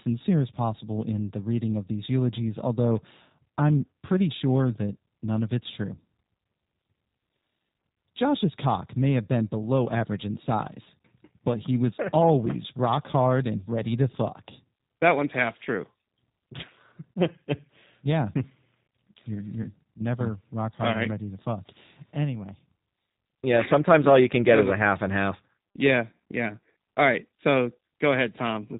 sincere as possible in the reading of these eulogies, although I'm pretty sure that none of it's true. Josh's cock may have been below average in size, but he was always rock hard and ready to fuck. That one's half true. yeah. You're you're never hmm. rock hard right. and ready to fuck. Anyway. Yeah, sometimes all you can get is a half and half. Yeah, yeah. All right. So Go ahead, Tom. Let's